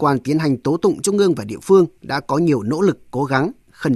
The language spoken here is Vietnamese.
quan tiến hành tố tụng trung ương và địa phương đã có nhiều nỗ lực cố gắng khẩn